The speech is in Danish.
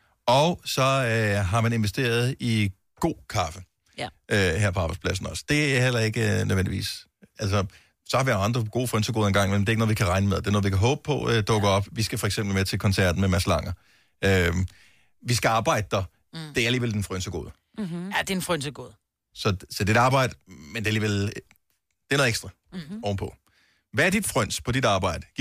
Og så øh, har man investeret i god kaffe ja. øh, her på arbejdspladsen også. Det er heller ikke øh, nødvendigvis... Altså, så har vi andre gode for en gang, men det er ikke noget, vi kan regne med. Det er noget, vi kan håbe på øh, dukker op. Vi skal for eksempel med til koncerten med Mads Langer. Øh, vi skal arbejde der. Mm. Det er alligevel den frynsegode. Mm-hmm. Ja, det er en frynsegode. Så, så det er et arbejde, men det er alligevel det er noget ekstra mm-hmm. ovenpå. Hvad er dit frøns på dit arbejde?